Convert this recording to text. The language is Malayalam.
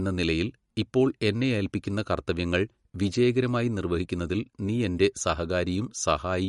എന്ന നിലയിൽ ഇപ്പോൾ എന്നെ ഏൽപ്പിക്കുന്ന കർത്തവ്യങ്ങൾ വിജയകരമായി നിർവഹിക്കുന്നതിൽ നീ എന്റെ സഹകാരിയും സഹായിയും